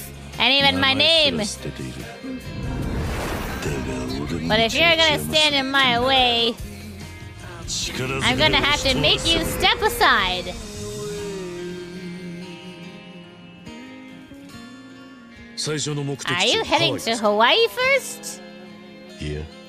and even my name. But if you're gonna stand in my way, I'm gonna have to make you step aside. Are you heading to Hawaii first? idea?